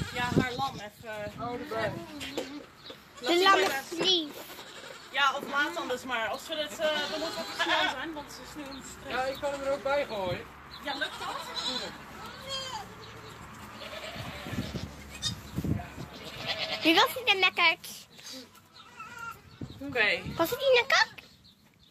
Ja, haar lam even... Oh, lam De lamme Ja, of laat anders maar. Als we het... Uh, we moeten even snel zijn, want ze snoeien stress. Ja, ik kan hem er ook bij gooien. Ja, lukt dat? wie was hij de lekker. Oké. Was het Ineke?